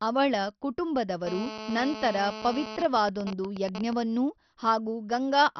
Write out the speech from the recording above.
ಕುಟುಂಬದವರು ನಂತರ ಪವಿತ್ರವಾದೊಂದು ಯಜ್ಞವನ್ನೂ ಹಾಗು ಗಂಗಾ